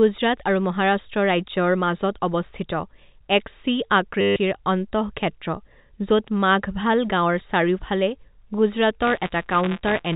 গুজৰাট আৰু মহাৰাষ্ট্ৰ ৰাজ্যৰ মাজত অৱস্থিত এক চি আকৃতিৰ অন্তঃক্ষেত্ৰ য'ত মাঘভাল গাঁৱৰ চাৰিওফালে গুজৰাটৰ এটা কাউণ্টাৰ